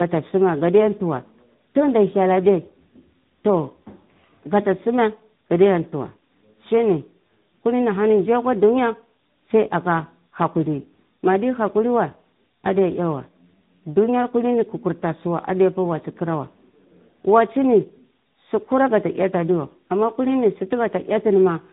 gata sunyeh gadiya nteh weh tunda hyel adai toh gata sumeh gadiya nteh weh shine kulini ahani nziya akwa nduya sai aka hakur weh adiya eh weh dunyar kulini kutar ka suwa adai apa watse wa koma watsi ni su kura gate eti adiweh ama kulni su taga ta eti ni ma